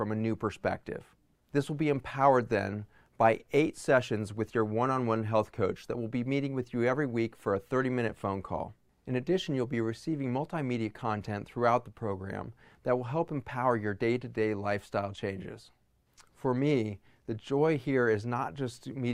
a new perspective. This will be empowered then by eight sessions with your one-on-one -on -one health coach that will be meeting with you every week for a 30-minute phone call. In addition, you'll be receiving multimedia content throughout the program that will help empower your day-to-day -day lifestyle changes. For me, the joy here is not just meeting